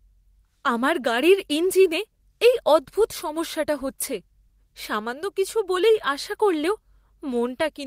আমার গাড়ির ইঞ্জিনে এই অদ্ভুত সমস্যাটা হচ্ছে। সামান্য কিছু বলেই আশা করলেও মনটা